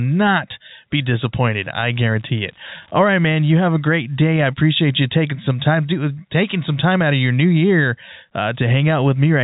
not be disappointed. I guarantee it. All right, man, you have a great day. I appreciate you taking some time, do, taking some time out of your new year uh, to hang out with me right